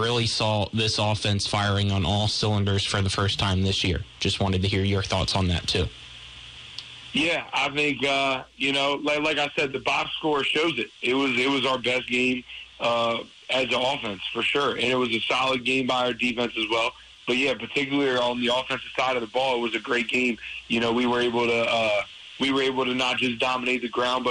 really saw this offense firing on all cylinders for the first time this year. Just wanted to hear your thoughts on that, too. Yeah, I think uh, you know, like, like I said, the box score shows it. It was it was our best game uh, as an offense for sure, and it was a solid game by our defense as well. But yeah, particularly on the offensive side of the ball, it was a great game. You know, we were able to uh, we were able to not just dominate the ground, but